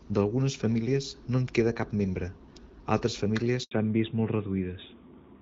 D'algunes famílies no en queda cap membre, altres famílies s'han vist molt reduïdes.